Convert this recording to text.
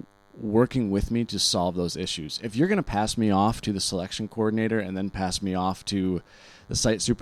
working with me to solve those issues if you're going to pass me off to the selection coordinator and then pass me off to the site